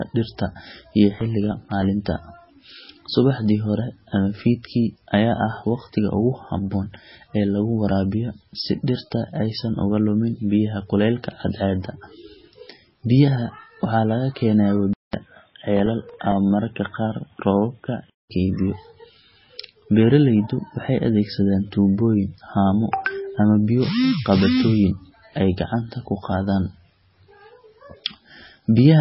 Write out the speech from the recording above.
dhirta iyo xilliga maalinta. Subaxdii hore ama fiidkii ayaa ah waqtiga ugu habboon ee lagu waraabiyo si dhirta aysan uga luman biyaha kulaylka cadceedda. Biyaha waxaa laga keenaa webiyo, ceelal ama mararka qaar roobabka la kaydiyo. Beeraleydu waxay adeegsadaan tuubooyin, haamo ama biyo qabatooyin ay gacanta ku qaadaan. Biyaha